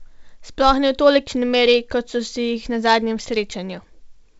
Sploh ne v tolikšni meri, kot so si jih na zadnjem srečanju.